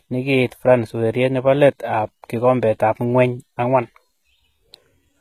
nikiit France ureriet nebo let ab kikombet ab ngweny 4.